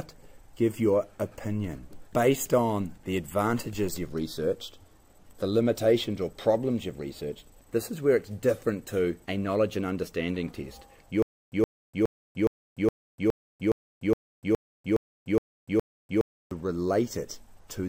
What? Give your opinion based on the advantages you've researched, the limitations or problems you've researched. This is where it's different to a knowledge and understanding test. You're to relate it to